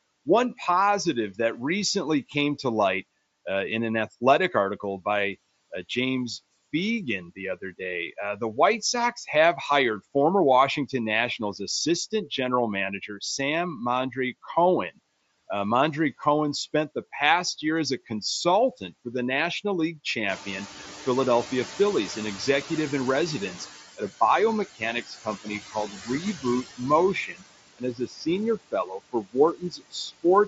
one positive that recently came to light uh, in an athletic article by uh, James Fegan the other day. Uh, the White Sox have hired former Washington Nationals assistant general manager Sam Mondry-Cohen uh, Mondry-Cohen spent the past year as a consultant for the National League champion Philadelphia Phillies, an executive in residence at a biomechanics company called Reboot Motion, and as a senior fellow for Wharton's Sports